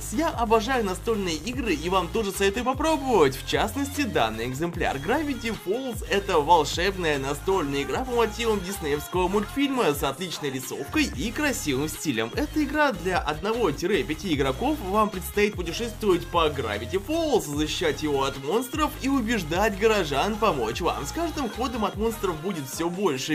Я обожаю настольные игры и вам тоже советую попробовать. В частности, данный экземпляр Gravity Falls это волшебная настольная игра по мотивам диснеевского мультфильма с отличной рисовкой и красивым стилем. Эта игра для 1-5 игроков вам предстоит путешествовать по Gravity Falls, защищать его от монстров и убеждать горожан помочь вам. С каждым ходом от монстров будет все больше